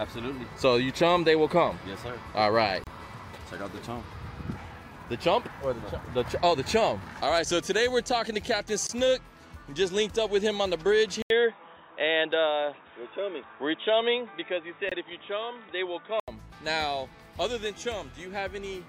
Absolutely. So you chum, they will come? Yes, sir. All right. Check out the chum. The chump? Or the, chum. the ch oh, the chum. All right, so today we're talking to Captain Snook. We just linked up with him on the bridge here. And uh, we're chumming. We're chumming because he said if you chum, they will come. Now, other than chum, do you have any